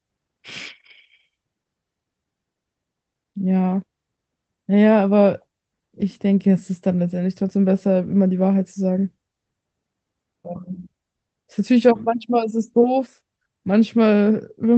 Ja. Naja, aber ich denke, es ist dann letztendlich trotzdem besser, immer die Wahrheit zu sagen. Ist natürlich auch manchmal ist es doof. Manchmal will